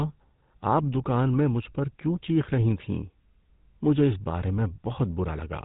آپ دکان میں مجھ پر کیوں چیخ رہی تھیں، مجھے اس بارے میں بہت برا لگا۔